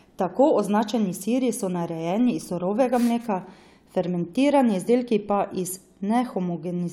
Tako označeni siri so narejeni iz surovega mleka, fermentirani izdelki pa iz nehomogeniziranega